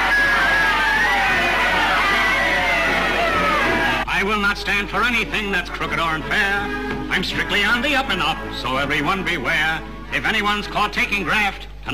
stand for anything that's crooked or unfair. I'm strictly on the up and up, so everyone beware. If anyone's caught taking graft, and